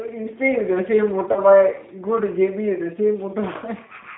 stay with the same motorbike go to J_B with the same motorbike